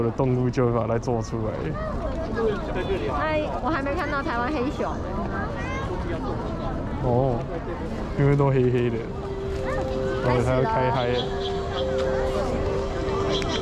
的动物就把它做出来。哎，我还没看到台湾黑熊。哦，因为都黑黑的，而且它要开嗨。